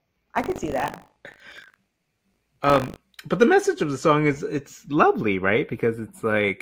I could see that. Um, but the message of the song is it's lovely, right? Because it's like